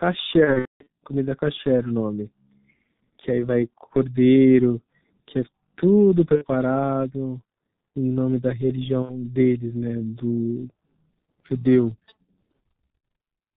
kasher, né? Comida kasher o nome, que aí vai cordeiro, que é tudo preparado em nome da religião deles, né, do judeu.